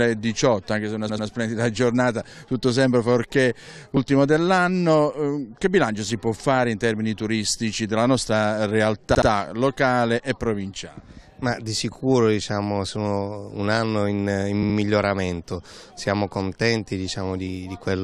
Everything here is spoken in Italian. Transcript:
2018, anche se è una splendida giornata, tutto sembra forché ultimo dell'anno. Mm, che bilancio si può fare in termini turistici della nostra realtà locale e provinciale? Ma di sicuro diciamo, sono un anno in, in miglioramento, siamo contenti diciamo, di, di quello